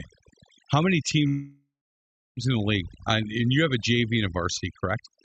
how many teams in the league? And you have a JV and a varsity, correct?